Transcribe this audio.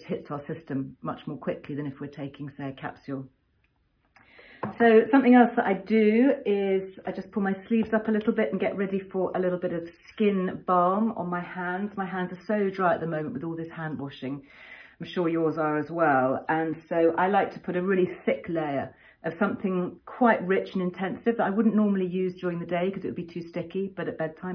hits our system much more quickly than if we're taking, say, a capsule. So something else that I do is I just pull my sleeves up a little bit and get ready for a little bit of skin balm on my hands. My hands are so dry at the moment with all this hand washing. I'm sure yours are as well. And so I like to put a really thick layer of something quite rich and intensive that I wouldn't normally use during the day because it would be too sticky, but at bedtime